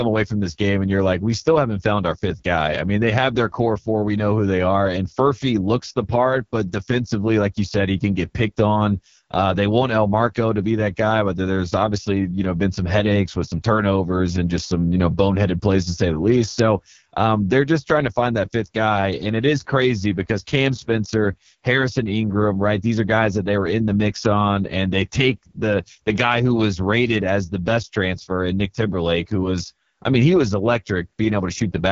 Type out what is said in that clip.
away from this game and you're like, we still haven't found our fifth guy. I mean, they have their core four. We know who they are. And Furphy looks the part, but defensively, like you said, he can get picked on. Uh, they want Elmarko to be that guy, but there's obviously, you know, been some headaches with some turnovers and just some, you know, boneheaded plays to say the least. So um, they're just trying to find that fifth guy. And it is crazy because Cam Spencer, Harrison Ingram, right? These are guys that they were in the mix on and they take the the guy who was rated as the best transfer and Nick Timberlake, who was, I mean, he was electric being able to shoot the